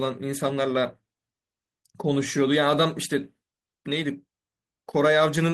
olan insanlarla konuşuyordu. Ya adam işte neydi? Koray Avcı'nın